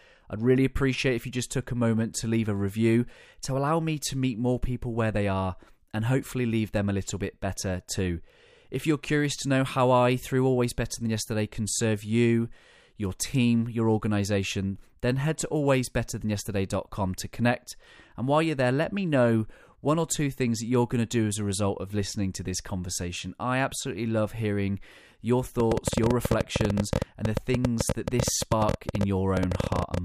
I'd really appreciate if you just took a moment to leave a review to allow me to meet more people where they are and hopefully leave them a little bit better too. If you're curious to know how I, through Always Better Than Yesterday, can serve you, your team, your organization, then head to alwaysbetterthanyesterday.com to connect. And while you're there, let me know one or two things that you're going to do as a result of listening to this conversation. I absolutely love hearing your thoughts, your reflections, and the things that this spark in your own heart